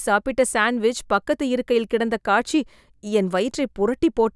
சாப்பிட்ட சாண்ட்விச் பக்கத்து இருக்கையில் கிடந்த காட்சி என் வயிற்றைப் புரட்டிப்